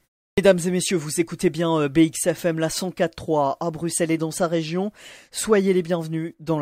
Mesdames et messieurs, vous écoutez bien euh, BXFM la 104.3 à Bruxelles et dans sa région. Soyez les bienvenus dans